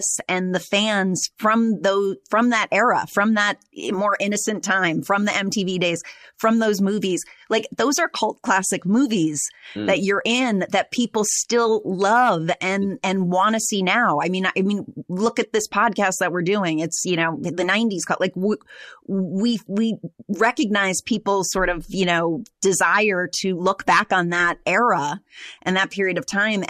and the fans from those, from that era, from that more innocent time, from the MTV days, from those movies. Like those are cult classic movies mm. that you're in that people still love and, and want to see now. I mean, I mean, look at this podcast that we're doing. It's, you know, the nineties, like we, we, we recognize people's sort of, you know, desire to look back on that era and that period of time